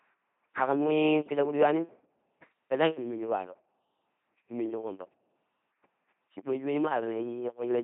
Akam pida fudi nyuwaanim. Peneng ne miniji twaado, ni miniji kumbam cibba shoojemo a penu kushira